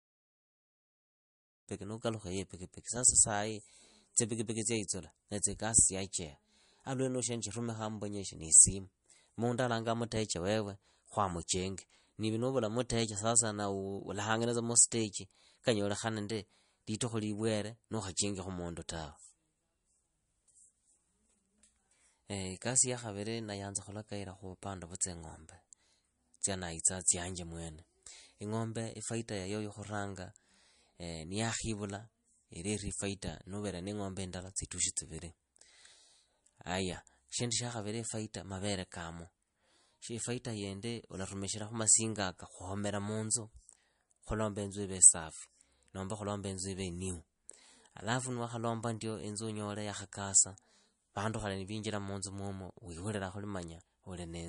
vuchafu, nuhenzaiyi ipikipiki sasa sai tsipikipiki tsyaitsula na ikasi yacheha. A lwenulu shindu shirumikhaa mbunyikhi ni isimu. Mundu alanga mutecha wewe khwuamuchinge. Niiwe nuuvula mutache sasa ulahangilasta muusteji a kanyolekhane ndi litukhu liwele nuukhachingikhu mundu tawe. Ikasi ya khaviri ndayanza khulakaila khu vupande vya tsing'ombe tsia ndaitsaa tsianje mwene. Ing'ombe ifaita ya yo ya khuranga. niyaakhivula ileri ifaita nuuvele na ing'ombe indala tsitukhi tsivili. Haya. shindu shya khaviri ifaita mbele kalimu, ifaita indi ularumikhilakhu masingoaka khuhomela munzu. khulomba inzu ive isafi. inzu ive inihu. Alafu niwakhalomba ndio inzu niyaakhakasa vandu khali niviinjira munzu muomo wihulilaa khuli uli uliniinzu